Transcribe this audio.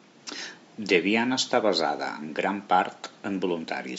Debian està basada, en gran part, en voluntaris,